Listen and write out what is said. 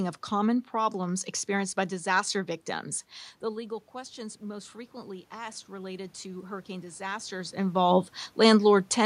of common problems experienced by disaster victims. The legal questions most frequently asked related to hurricane disasters involve landlord